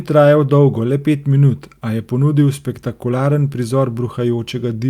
trajal dolgo, le pet minut, a je ponudil spektakularen prizor bruhajočega